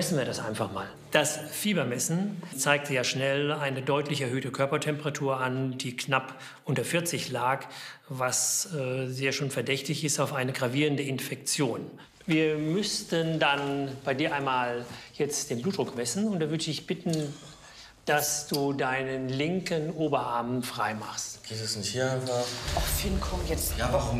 messen wir das einfach mal. Das Fiebermessen zeigte ja schnell eine deutlich erhöhte Körpertemperatur an, die knapp unter 40 lag, was äh, sehr schon verdächtig ist auf eine gravierende Infektion. Wir müssten dann bei dir einmal jetzt den Blutdruck messen und da würde ich bitten, dass du deinen linken Oberarm freimachst. Geht es nicht hier einfach? Ach, Finn, komm jetzt. Ja, warum